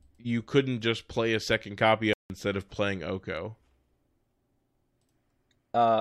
you couldn't just play a second copy instead of playing Oko. Uh,